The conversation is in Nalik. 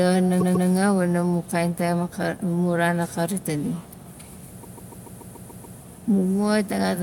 daxa nanga wana mu kain taim akari amu ran akari taning mumua xait na gat